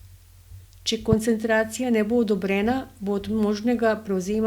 Če koncentracija ne bo odobrena, bo od možnega prevzema